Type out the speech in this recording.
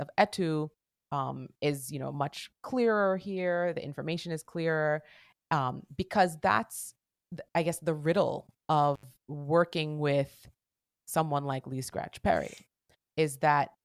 of Etu, um, is, you know, much clearer here. The information is clearer um, because that's, I guess, the riddle of working with someone like Lee Scratch Perry is that